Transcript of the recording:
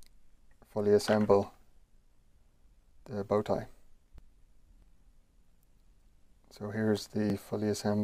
fully assemble the bow tie. So here's the fully assembled